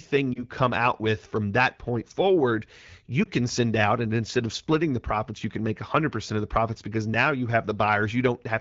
come out with from that point forward, you can send out. And instead of splitting the profits, you can make 100% of the profits because now you have the buyers. You don't have